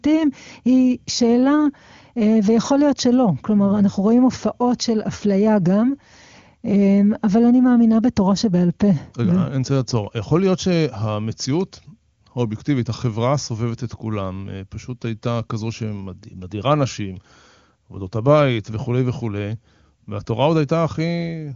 ההלכתיים, היא שאלה, ויכול להיות שלא. כלומר, אנחנו רואים הופעות של אפליה גם. אמ, אבל אני מאמינה בתורה שבעל פה. רגע, ו... אני רוצה לעצור. יכול להיות שהמציאות האובייקטיבית, החברה סובבת את כולם, אה, פשוט הייתה כזו שמדירה נשים, עבודות הבית וכולי וכולי, והתורה עוד הייתה הכי...